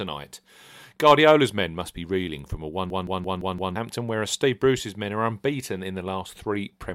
tonight. Guardiola's men must be reeling from a 1 Southampton, whereas Steve Bruce's men are unbeaten in the last three